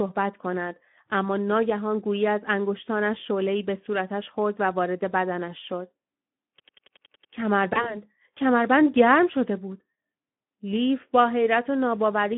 صحبت کند اما ناگهان گویی از انگشتانش شعلهای به صورتش خورد و وارد بدنش شد. کمربند کمربند گرم شده بود. لیف با حیرت و ناباوری